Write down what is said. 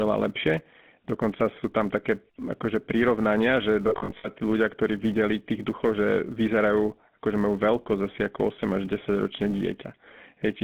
oveľa lepšie. Dokonca sú tam také akože prirovnania, že dokonca tí ľudia, ktorí videli tých duchov, že vyzerajú akože majú veľkosť asi ako 8 až 10 ročné dieťa. Hej,